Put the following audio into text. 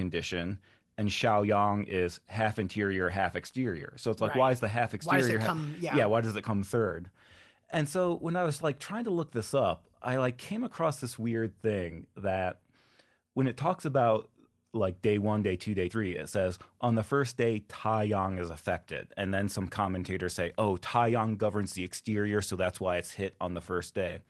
condition and Yang is half interior, half exterior. So it's like, right. why is the half exterior? Why come, yeah. yeah, why does it come third? And so when I was like trying to look this up, I like came across this weird thing that when it talks about like day one, day two, day three, it says on the first day Tai Yang is affected, and then some commentators say, "Oh, Tai Yang governs the exterior, so that's why it's hit on the first day."